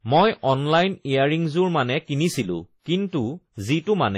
মই অনলাইন ইয়াৰিঙযোৰ মানে uhh কিনিছিলোঁ কিন্তু uhh যিটো মানে